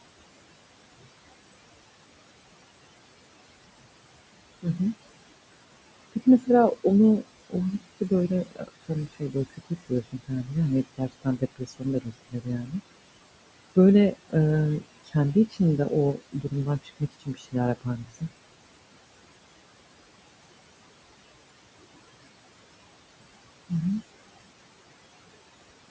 Hı hı. Peki mesela onu o hissi böyle atıyorum şey böyle kötü hissediyorsun kendini hani hep gerçekten depresyon belirtileri yani. Böyle eee, kendi içinde o durumdan çıkmak için bir şeyler yapar mısın? Hı